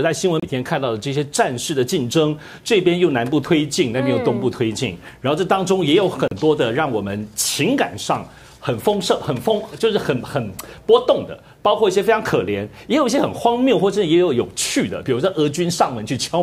在新闻每天看到的这些战事的竞争，这边又南部推进，那边又东部推进，然后这当中也有很多的让我们情感上很丰盛、很丰，就是很很波动的。包括一些非常可怜，也有一些很荒谬，或者也有有趣的，比如说俄军上门去敲